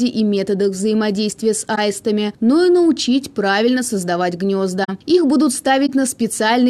и методах взаимодействия с аистами, но и научить правильно создавать гнезда. Их будут ставить на специальные